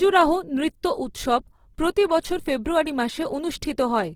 খাজুরাহো নৃত্য উৎসব প্রতি বছর ফেব্রুয়ারি মাসে অনুষ্ঠিত হয়।